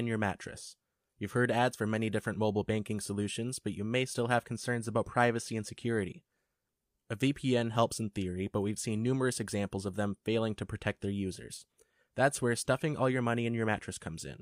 in your mattress. You've heard ads for many different mobile banking solutions, but you may still have concerns about privacy and security. A VPN helps in theory, but we've seen numerous examples of them failing to protect their users. That's where stuffing all your money in your mattress comes in.